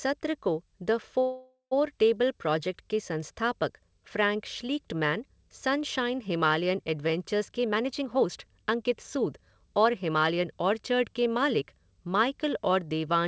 सत्र को the four table project के संस्थापक Frank Schlichtmann, Sunshine Himalayan Adventures के मैनेजिंग होस्ट अंकित सूद और हिमालयन ऑर्चर्ड के मालिक माइकल और देवांश